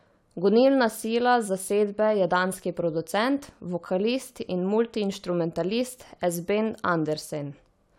Gonilna sila zasedbe je danski producent, vokalist in multiinštrumentalist Esben Andersen.